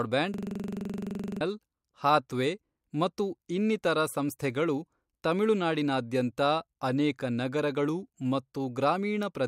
broadband, Hathway ಮತ್ತು ಇನ್ನಿತರ ಸಂಸ್ಥೆಗಳು ತಮಿಳುನಾಡಿನಾದ್ಯಂತ ಅನೇಕ ನಗರಗಳು ಮತ್ತು ಗ್ರಾಮೀಣ